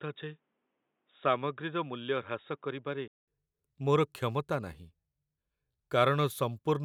ଯେ ସାମଗ୍ରୀର ମୂଲ୍ୟ ହ୍ରାସ କରିବାରେ ମୋର କ୍ଷମତା ନାହିଁ, କାରଣ ସମ୍ପୂର୍ଣ୍ଣ